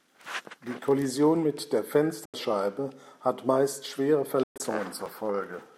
Die Kollision mit der Fensterscheibe hat meist schwere Verletzungen zur Folge.